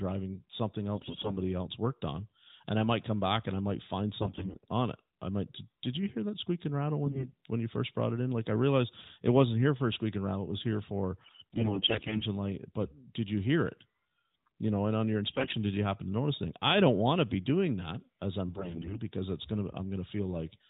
driving something else that somebody else worked on, and I might come back and I might find something on it. I might. Did you hear that squeak and rattle when you when you first brought it in? Like I realized it wasn't here for a squeak and rattle. It was here for you know a check engine light. But did you hear it? You know, and on your inspection, did you happen to notice thing? I don't want to be doing that as I'm brand new because it's gonna. I'm gonna feel like,